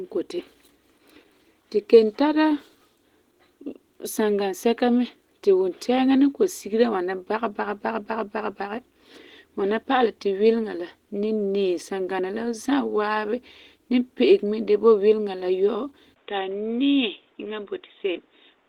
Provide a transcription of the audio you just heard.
n kuti. Tu kelum tara sangan sɛka mɛ ti wuntɛɛŋa ni kɔ'ɔm sigera ŋwana bagebagi. Ŋwana pa'alɛ ti wileŋa la ni niɛ sangana la za'a waabi ni pe'ege mɛ dee bo wileŋa la yɔ'ɔ ti a niɛ n boti se'em basɛ ti